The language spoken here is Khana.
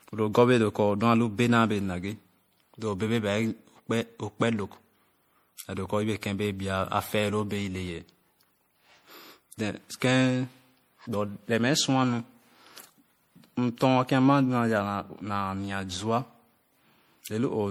lo gor wɛɛ doo kor nu a lu bɛ̀ naa wɛɛ le nage lo bèbè bae okpe log a doo kor yɛbɛ kèn bee bìa a fɛɛloo bee ine yeeh ken lee mɛ sua nu m tom a kèn ama bu nìa zua alo òoh-ooh